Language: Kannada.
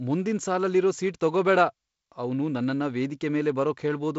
ಮುಂದಿನ್ ಸಾಲಲ್ಲಿರೋ ಸೀಟ್ ತಗೋಬೇಡ. ಅವ್ನು ನನ್ನನ್ನ ವೇದಿಕೆ ಮೇಲೆ ಬರೋಕ್ ಹೇಳ್ಬೋದು